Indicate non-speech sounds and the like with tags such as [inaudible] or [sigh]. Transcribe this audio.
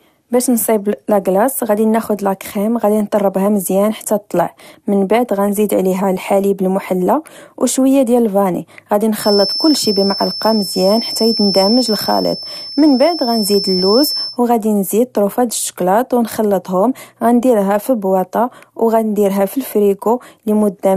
باش نصايب [hesitation] لاچلاص، غدي ناخد لكخيم، غدي نطربها مزيان حتى طلع، من بعد غدي نزيد عليها الحليب المحلى وشوية ديال ڤاني ، غدي نخلط كولشي بمعلقة مزيان حتى يندمج الخليط، من بعد غدي نزيد اللوز وغدي نزيد طروفة دشكلاط ونخلطهم، غنديرها في بواطة، وغنديرها في الفريچو لمدة